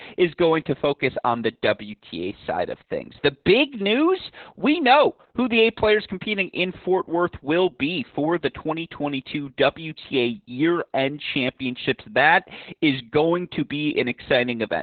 is going to focus on the WTA side of things. The big news we know who the eight players competing in Fort Worth will be for the 2022 WTA year end championships. That is going to be an exciting event.